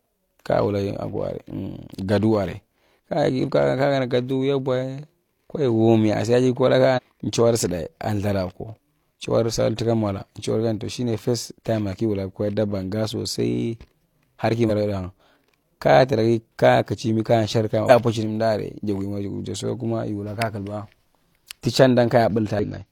kaa wula gadu area kaa yi kaana gaduyi wae kwavima yani aji kwana kaawula chiwur tsuai anthadaa koo chiwor saltuka mola chiwur gaa shinai fast tayim ra gowula dabba gaa sosai har kibu kaana kaatra gi kaa kichi yemi kaya sher kayamwa kaa kuchim daale jawi modugu jasu kuma yi wuli kuma yiwula kaya kilbatichandan kaya mbal thari kaa’nyae.